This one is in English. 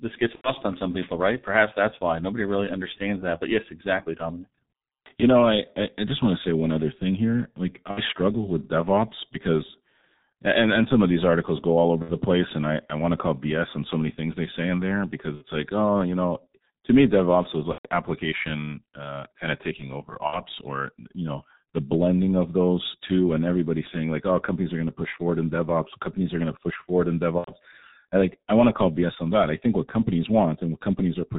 this gets lost on some people, right? Perhaps that's why nobody really understands that, but yes, exactly, Dominic. You know, I, I just want to say one other thing here. Like I struggle with DevOps because, and, and some of these articles go all over the place and I, I want to call BS on so many things they say in there because it's like, oh, you know, to me devops was like application uh, kind of taking over ops or you know the blending of those two and everybody saying like oh companies are going to push forward in devops companies are going to push forward in devops I like I want to call BS on that. I think what companies want and what companies are